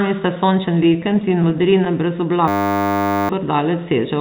sta sončen vikend in modrina brez oblakov, kolikor daleč seže